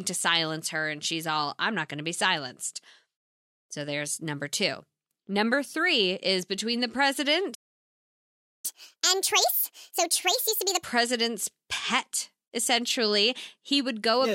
to silence her and she's all I'm not going to be silenced. So there's number 2. Number 3 is between the president and Trace. So Trace used to be the president's pet essentially he would go yeah,